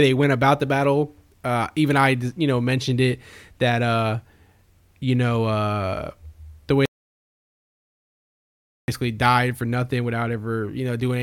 they went about the battle uh, even i you know mentioned it that uh, you know uh, the way basically died for nothing without ever you know doing